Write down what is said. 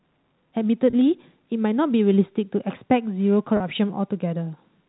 admittedly it might not be realistic to expect zero corruption altogether